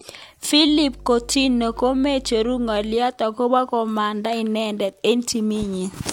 Philippe Coutinho komechuru ngalyo akobo komanda inendet eng timit nenyi.